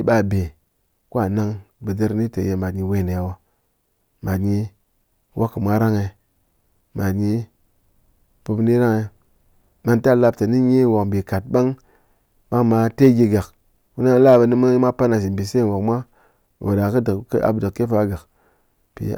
ɓa be, ko gha nang ɓɨɗɨr nyi té mat nyi we ne wo, mat nyi wok mwa rang eh wo mat nyi pup nyi rang eh manta lap tɨné nyi gombikat ɓang, ɓang ɓa te gyi gak ko ya la ɓe mwa pan a shi nbise nwok mwa, koɗa a po dɨk ke fa gak, mpiye